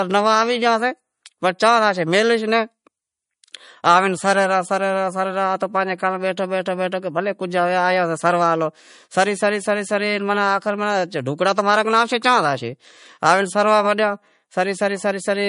نواں آوی گیاسے پر چاں زاشیں، میلہیس ناں، آوے سرے رہا، سریں رہا، سریں رہا تاں شینہں پانجے خیال ماہ بیٹھو تاں بھلیں سری رہیں، سری سری سری آخر ڈکھکڑا ماں رے آسیں چاں زاشیں؟ آوے سسروا مٹیا، سری سری سری